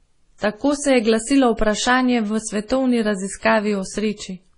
Tako se je glasilo vprašanje v svetovni raziskavi o sreči.